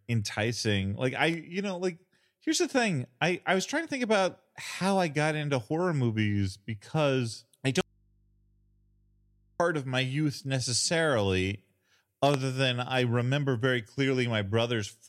enticing. Like I you know like here's the thing I I was trying to think about how I got into horror movies because I don't part of my youth necessarily other than I remember very clearly my brothers